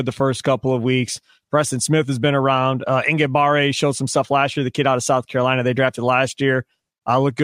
the first couple of weeks. Preston Smith has been around. Uh, Enagbare showed some stuff last year. The kid out of South Carolina they drafted last year uh, look good